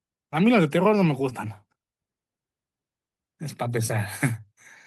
A mí las de terror no me gustan, es para pesar.